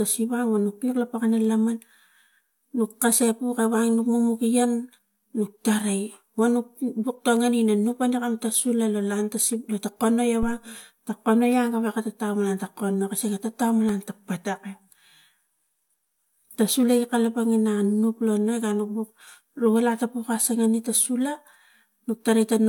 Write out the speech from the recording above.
ta siva a nuk puk lo pakana laman nuk kase puk evang ipuk i iang nuk tarai nuk nuk ga ngan ina nupana kam ta sule lo lanta si lo ta kanai ewa ta kanai a gawek ka tatau nan ta kono a siga tatau malang ta patak, ta sule i kalapang ina anuk lo na ga, nukvuk lo val atapuk a sagani ta sula nuk tarai ta